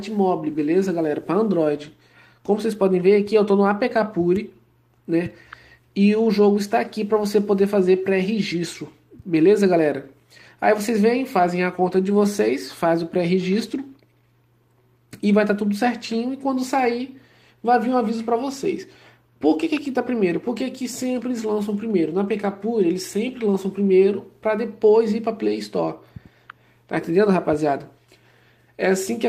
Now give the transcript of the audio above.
Mobile, beleza galera? Para Android. Como vocês podem ver aqui, eu estou no APK Puri, né? E o jogo está aqui para você poder fazer pré-registro. Beleza, galera? Aí vocês vêm, fazem a conta de vocês, faz o pré-registro e vai estar tá tudo certinho. E quando sair, vai vir um aviso para vocês. Por que, que aqui está primeiro? Porque aqui sempre eles lançam primeiro. Na PK Pura, eles sempre lançam primeiro para depois ir para Play Store. Tá entendendo, rapaziada? É assim que